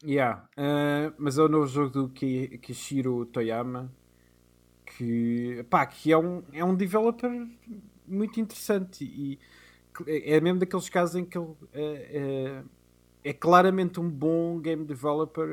Yeah. Uh, mas é o novo jogo do Kishiro Toyama, que, pá, que é, um, é um developer muito interessante e é, é mesmo daqueles casos em que ele é, é, é claramente um bom game developer